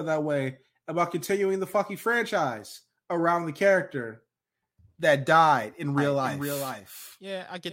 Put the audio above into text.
that way about continuing the fucking franchise around the character that died in real life. Yeah, I get